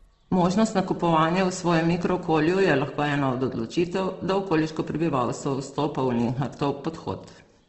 Možnost nakupovanja v svojem mikrookolju je lahko ena od odločitev, da okoliško prebivalstvo vstopa v Linhartov podhod.